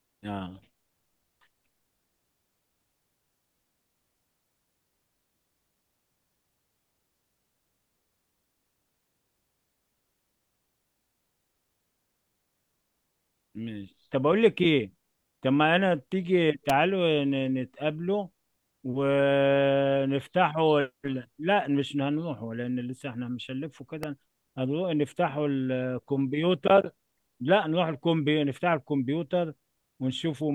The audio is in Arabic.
اه ماشي طب اقول لك ايه طب ما انا تيجي تعالوا ن- نتقابلوا ونفتحوا ال- لا مش هنروحوا لان لسه احنا مش هنلفوا كده هنروح نفتحوا الكمبيوتر لا نروح الكمبي نفتح الكمبيوتر ونشوفوا